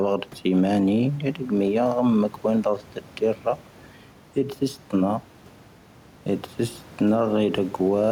ⵜⵣⵉⵎⴰⵏⵉ, ⵏⵢⴻⵀⴷⵉ ⴳⵎⵉⵢⴰⵎ ⵎⴰⴽⵡⴰⵏⴷⴰ ⵓⵙⵜⴰⵜⵉⵔⵔⴰ. ⴻⴷⵣ ⵉⵙⵜⵏⴰ, ⴻⴷⵣ ⵉⵙⵜⵏⴰ ⴳⵀⴻⵢ ⴷⵀⴰ ⴳⵡⴰ,